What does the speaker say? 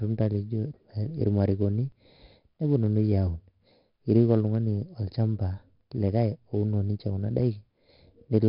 laijo, irmarikoni nepuonunui aaun, etii ele tungani olchampa likae. Ouno ninye Kuna daikin nelo